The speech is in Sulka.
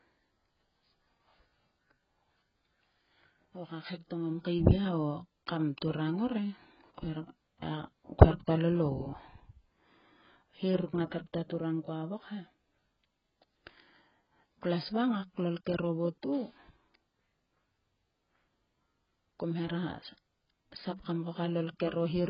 ho ka khek to ngom keive kam turang ngor e. Kher gia kher ktua lol o hi ruk ngata turang koa vok he. Klues va ngak lolo o votu. Kum hera sap kam koka lol kero hi